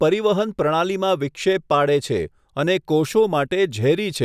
પરિવહન પ્રણાલીમાં વિક્ષેપ પાડે છે અને કોષો માટે ઝેરી છે.